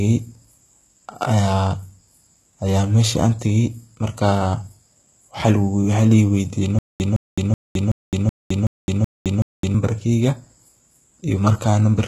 tagay aya ayan mesha tagaay marka waxa la iweydiye number, iyo nambaar